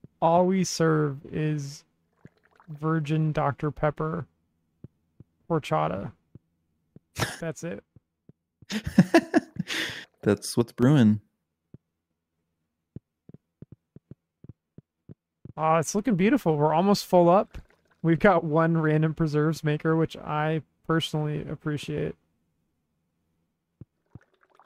All we serve is virgin Dr Pepper horchata. That's it. That's what's brewing. Uh, it's looking beautiful. We're almost full up. We've got one random preserves maker, which I personally appreciate.